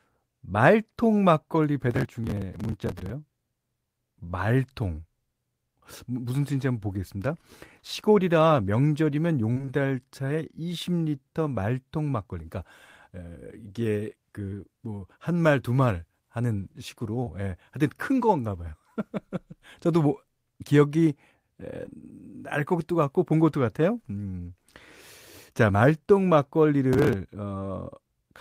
말통 막걸리 배달 중에 문자 드려요. 말통. 무슨 뜻인지 한번 보겠습니다. 시골이라 명절이면 용달차에 20리터 말통 막걸리. 그러니까 에, 이게 그 뭐 한 말 두 말 하는 식으로 예. 하여튼 큰 건가 봐요. 저도 뭐 기억이 날 것도 같고 본 것도 같아요. 음. 자, 말똥 막걸리를 어